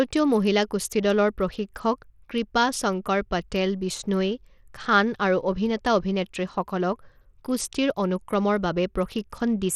মহিলা কুস্তি দলৰ প্ৰশিক্ষক কৃপা শংকৰ পটেল বিষ্ণোই খান আৰু অভিনেতা অভিনেত্ৰীসকলক কুস্তিৰ অনুক্ৰমৰ বাবে প্ৰশিক্ষণ